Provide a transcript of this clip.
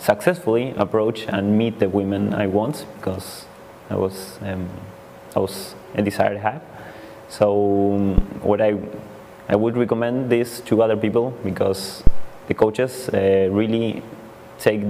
successfully approach and meet the women I want because I was, um, I was a desire to have. So what I, I would recommend this to other people because the coaches uh, really take